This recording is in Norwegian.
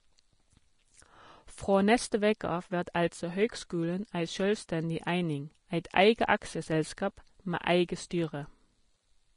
Frå neste veke av vert altså høgskulen ei sjølvstendig eining, eit eige aksjeselskap med eige styre.